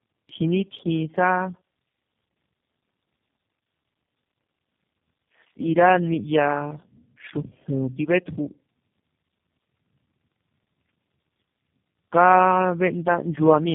tjin nítjin sá sira niya xu̱ju̱n tibetju, kábendá nchua míée̱